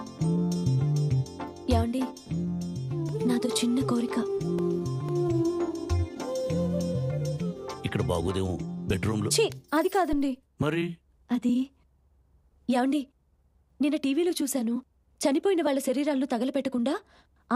ఏమండి నాతో చిన్న కోరిక ఇక్కడ బాగోదేమో బెడ్రూమ్ లో అది కాదండి మరి అది ఏమండి నిన్న టీవీలో చూశాను చనిపోయిన వాళ్ళ శరీరాలను తగలపెట్టకుండా